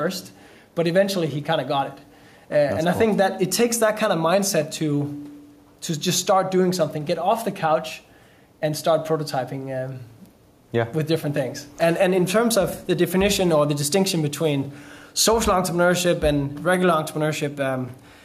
first, but eventually he kind of got it. Uh, and cool. I think that it takes that kind of mindset to to just start doing something, get off the couch, and start prototyping. Um, yeah. with different things. And, and in terms of the definition or the distinction between social entrepreneurship and regular entrepreneurship, um,